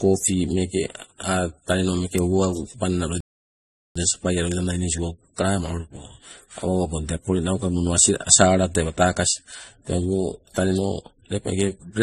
coffee meeke ah taneno meeke o wau panna loida sapai loida naigo kalamalawaluko awa owagong tee pole nauka mono asila asala tee watakas, tewago taneno